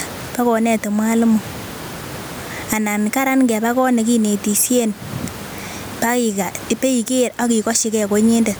bakonetin mwalimu anan karan ing'eba koot nekinetishen baiker ak ikoshike konyendet